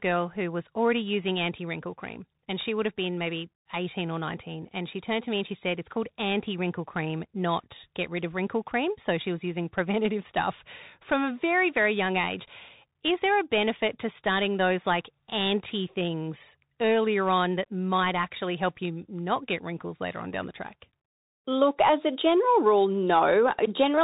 girl who was already using anti wrinkle cream and she would have been maybe 18 or 19. And she turned to me and she said, It's called anti wrinkle cream, not get rid of wrinkle cream. So she was using preventative stuff from a very, very young age. Is there a benefit to starting those like anti things earlier on that might actually help you not get wrinkles later on down the track? Look, as a general rule, no. Generally,